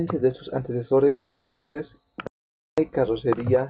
de sus antecesores, hay carrocería